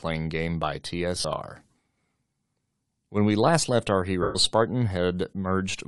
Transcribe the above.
playing game by TSR. When we last left our heroes, Spartan had merged